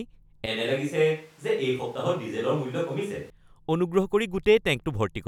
এনে লাগিছে যে এই সপ্তাহত ডিজেলৰ মূল্য কমিছে। অনুগ্ৰহ কৰি গোটেই টেংকটো ভৰ্তি